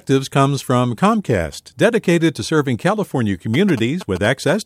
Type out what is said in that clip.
comes from Comcast, dedicated to serving California communities with access